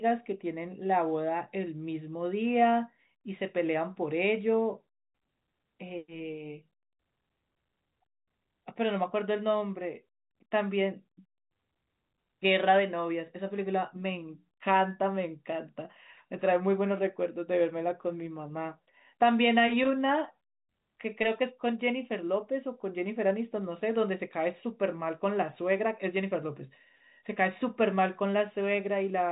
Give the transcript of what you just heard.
que tienen la boda el mismo día y se pelean por ello, eh, ah, pero no me acuerdo el nombre. También Guerra de Novias. Esa película me encanta, me encanta. Me trae muy buenos recuerdos de vérmela con mi mamá. También hay una que creo que es con Jennifer López o con Jennifer Aniston, no sé, donde se cae súper mal con la suegra, es Jennifer López, se cae súper mal con la suegra y la